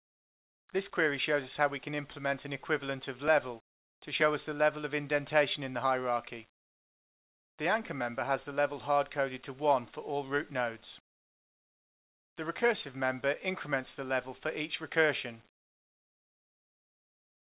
This query shows us how we can implement an equivalent of level to show us the level of indentation in the hierarchy. The anchor member has the level hard-coded to 1 for all root nodes. The recursive member increments the level for each recursion.